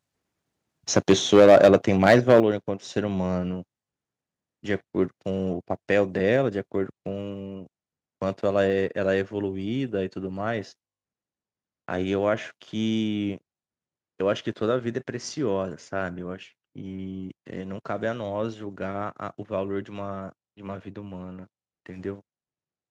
essa pessoa ela, ela tem mais valor enquanto ser humano, de acordo com o papel dela, de acordo com quanto ela é, ela é evoluída e tudo mais. Aí eu acho que eu acho que toda a vida é preciosa, sabe? Eu acho que eh, não cabe a nós julgar a- o valor de uma de uma vida humana, entendeu?